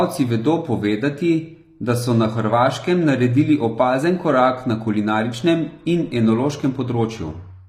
vedo povedati, da so na Hrvaškem naredili opazen korak na kulinaričnem in enološkem področju.